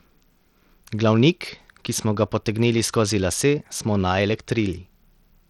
Glavnik, ki smo ga potegnili skozi lase, smo naelektrili.